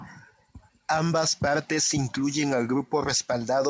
Ambas partes incluyen al grupo respaldado